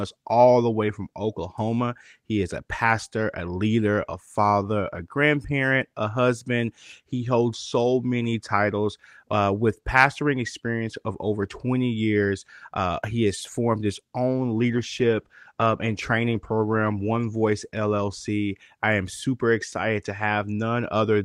us all the way from Oklahoma. He is a pastor, a leader, a father, a grandparent, a husband. He holds so many titles. Uh, with pastoring experience of over 20 years, uh, he has formed his own leadership um, and training program, One Voice LLC. I am super excited to have none other